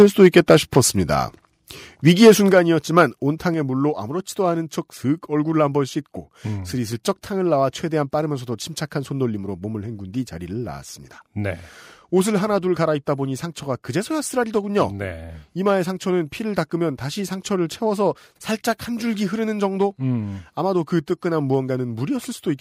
될 수도 있겠다 싶었습니다. 위기의 순간이었지만 온탕에 물로 아무렇지도 않은 척 슥 얼굴을 한 번 씻고 음. 스리슬쩍 탕을 나와 최대한 빠르면서도 침착한 손놀림으로 몸을 헹군 뒤 자리를 나왔습니다. 네. 옷을 하나 둘 갈아입다 보니 상처가 그제서야 쓰라리더군요. 네. 이마의 상처는 피를 닦으면 다시 상처를 채워서 살짝 한 줄기 흐르는 정도? 음. 아마도 그 뜨끈한 무언가는 물이었을 수도